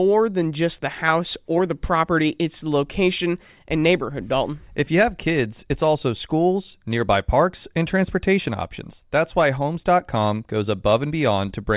more than just the house or the property, it's the location and neighborhood, Dalton. If you have kids, it's also schools, nearby parks, and transportation options. That's why Homes.com goes above and beyond to bring